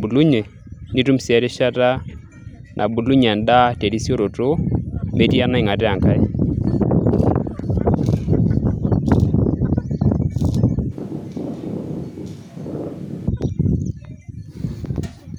nabulunyie nitum sii erishata nabulunyie endaa terisioroto metii enaing'ataa enkay.